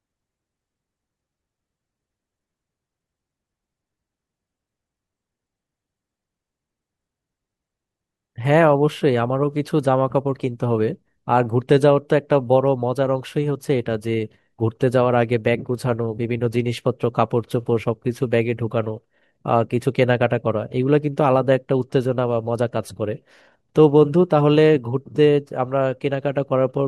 হ্যাঁ অবশ্যই আমারও কিছু জামা কাপড় কিনতে হবে আর ঘুরতে যাওয়ার তো একটা বড় মজার অংশই হচ্ছে এটা যে ঘুরতে যাওয়ার আগে ব্যাগ গুছানো বিভিন্ন জিনিসপত্র কাপড় চোপড় সবকিছু ব্যাগে ঢুকানো আহ কিছু কেনাকাটা করা এগুলো কিন্তু আলাদা একটা উত্তেজনা বা মজা কাজ করে তো বন্ধু তাহলে ঘুরতে আমরা কেনাকাটা করার পর